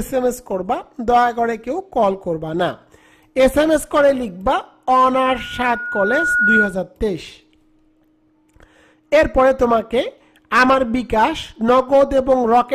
S M S করবা দয়া করে কেউ কল করবা না এস এম এস করে লিখবা অনার্স সাত কলেজ দুই এরপরে তোমাকে আমার বিকাশ নগদ এবং রকেট